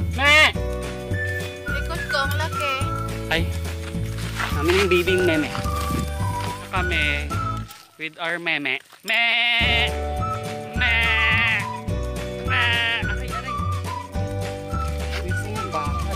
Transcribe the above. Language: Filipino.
Me! Likod ko, ang laki. Ay, namin yung bibing meme. Kami, with our meme. Me!